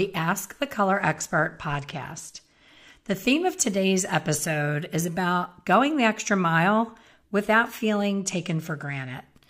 the Ask the Color Expert podcast. The theme of today's episode is about going the extra mile without feeling taken for granted.